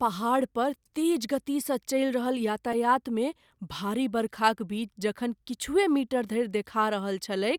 पहाड़ पर तेज गति सँ चलि रहल यातायातमे, भारी बरखाक बीच जखन किछुए मीटर धरि देखा रहल छलैक,